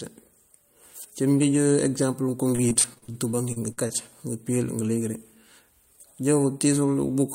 uncí mëëjeenj ekësampël ngënko ngëëwíţ, ngëtúbá, ngënkác, ngëëmpiiyël, ngëëliingëri. Aja utiil buk,